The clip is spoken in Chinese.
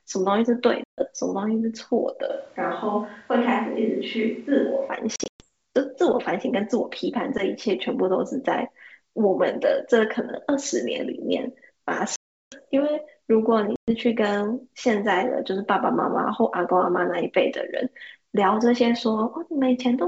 什么东西是对什么东西是错的，然后会开始一直去自我反省。就自我反省跟自我批判，这一切全部都是在我们的这可能二十年里面发生因为如果你去跟现在的就是爸爸妈妈或阿公阿妈那一辈的人聊这些说，哦，你们以前都